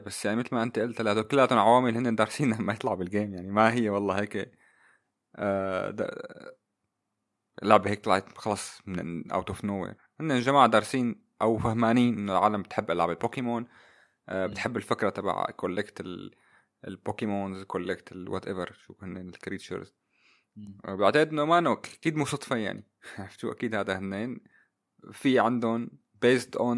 بس يعني مثل ما انت قلت هلا كلياتهم عوامل هن دارسينها ما يطلعوا بالجيم يعني ما هي والله هيك اللعبه آه، هيك طلعت خلص من اوت اوف نو هن جماعه دارسين او فهمانين انه العالم بتحب العاب البوكيمون آه، بتحب الفكره تبع كولكت البوكيمونز كولكت الوات ايفر شو هن الكريتشرز آه، بعتقد انه ما اكيد مو صدفه يعني شو اكيد هذا هنين في عندهم بيزد